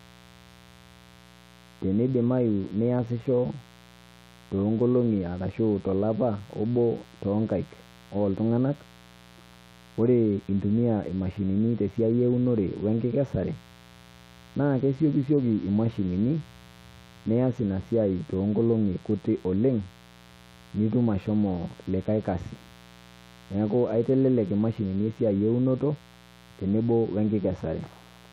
tenidimayu niasisho toonkolong'i arashuu tolapa toonkaik ooltung'anak ore intumiyq imashinini tesiai eeunore wenkikesare naa kesioki sioki imashini nias ina siai toonkolong'i kutik oleng nitum ashomo likae kazi neeku aitelelek imashinini esiai eunoto tenebo wenkikesare.